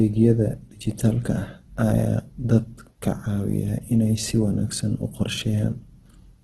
Adeegyada dijitaalka ah ayaa dadka ka caawiya inay si wanaagsan u qorsheeyaan.